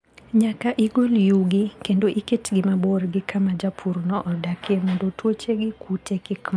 Nyaka igol yugi kendo iketgi mabor gi kama japurno odakie mondo tuoche gi kute kik